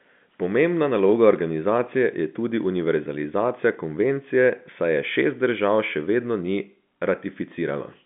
Pomembna naloga organizacije je tudi univerzalizacija konvencije, saj je šest držav še vedno ni ratificiralo.